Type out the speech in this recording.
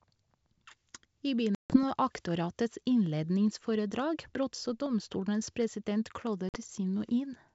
I begynnelsen av aktoratets innledningsforedrag brøt så domstolens president Claude Disimo inn.